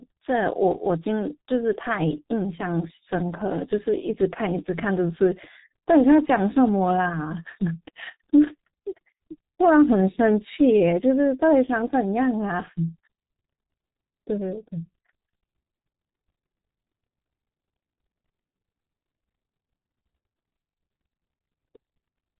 真的，我我今就是太印象深刻了，就是一直看一直看，就是到底是要讲什么啦？让人很生气耶，就是到底想怎样啊？对对对，